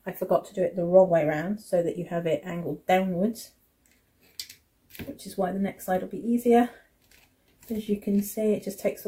I forgot to do it the wrong way around so that you have it angled downwards, which is why the next side will be easier. As you can see, it just takes the